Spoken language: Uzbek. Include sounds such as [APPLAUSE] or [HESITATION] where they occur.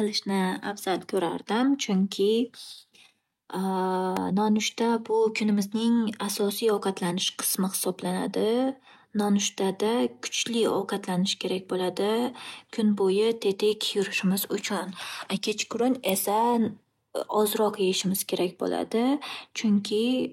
qilishni afzal ko'rardim, chunki [HESITATION] nonushta bu - kunimizning asosiy ovqatlanish qismi hisoblanadi. Nonushtada kuchli ovqatlanish kerak bo'ladi kun bo'yi tetik yurishimiz uchun. Kechqurun esa ozroq yeyishimiz kerak bo'ladi, chunki